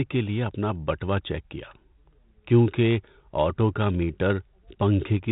کے لیے اپنا بٹوہ چیک کیا کیونکہ آٹو کا میٹر پنکھے کی